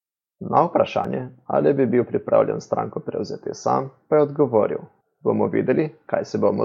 Na vprašanje, ali bi bil pripravljen stranko prevzeti sam, pa je odgovoril: "Bomo videli, kaj se bomo